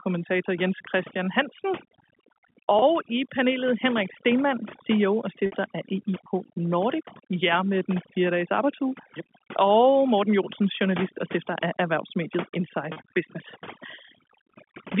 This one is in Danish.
erhvervskommentator Jens Christian Hansen, og i panelet Henrik Stenmann, CEO og stifter af EIH Nordic, jer med den fire dages arbejdsuge, yep. og Morten Jonsen, journalist og stifter af erhvervsmediet Inside Business. Vi